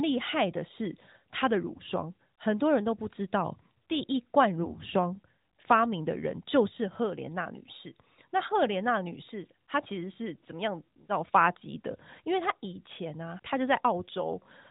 厉害的是它的乳霜，很多人都不知道第一罐乳霜。发明的人就是赫莲娜女士。那赫莲娜女士她其实是怎么样我发迹的？因为她以前呢，她就在澳洲，